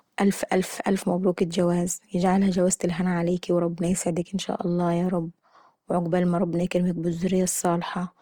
الف الف الف مبروك الجواز، يجعلها جوازة الهنا عليكي وربنا يسعدك ان شاء الله يارب. وعقبال ما ربنا يكرمك بالذرية الصالحاه